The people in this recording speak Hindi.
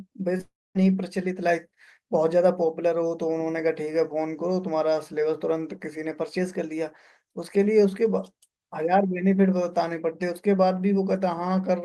वैसे नहीं प्रचलित लाइक बहुत ज्यादा पॉपुलर हो तो उन्होंने कहा ठीक है फोन करो तुम्हारा सिलेबस तुरंत किसी ने परचेज कर लिया उसके लिए उसके बाद हजार बेनिफिट बताने पड़ते हैं उसके बाद भी वो कहता है हाँ कर